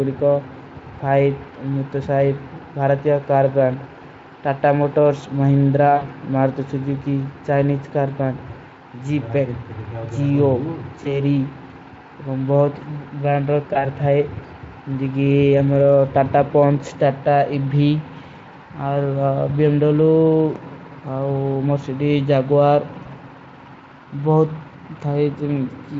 ଗୁଡିକୋ, ମୁଖ୍ଯ ସୁରତ କାରବ୍ରାଂଡ, ସେଵରୋଲେଟ, ମୁଖ୍ଯ ସୁରତ car brand, Chevrolet car brand, Chevrolet car brand. Chevrolet car brand, Chevrolet car brand, Chevrolet car brand, Chevrolet car brand, Chevrolet